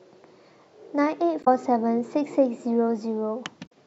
nine eight four seven six six Zero Zero